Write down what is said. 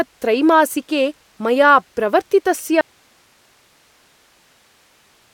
अन्तिमत्रैमासिके, मया प्रवर्त्तितस्य